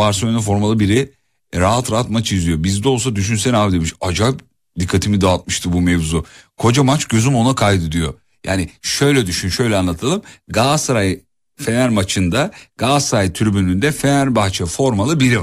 Barcelona formalı biri e, rahat rahat maç izliyor. Bizde olsa düşünsene abi demiş. Acayip dikkatimi dağıtmıştı bu mevzu. Koca maç gözüm ona kaydı diyor. Yani şöyle düşün şöyle anlatalım. Galatasaray Fener maçında Galatasaray tribününde Fenerbahçe formalı biri